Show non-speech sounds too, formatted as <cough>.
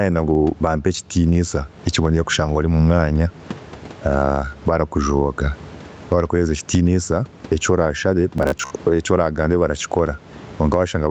nayenda bampe ekitiinisa, tikibiniire kushanga ori mumwanya <hesitation> barakujooga, waaba barakuheereza ekitiinisa eki oragambe barakikora kwonka washanga